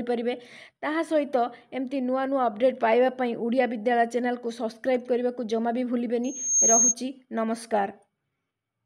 କରିପାରିବେ ତାହା ସହିତ ଏମିତି ନୂଆ ନୂଆ ଅପଡ଼େଟ୍ ପାଇବା ପାଇଁ ଓଡ଼ିଆ ବିଦ୍ୟାଳୟ ଚ୍ୟାନେଲକୁ ସବସ୍କ୍ରାଇବ୍ କରିବାକୁ ଜମା ବି ଭୁଲିବେନି ରହୁଛି ନମସ୍କାର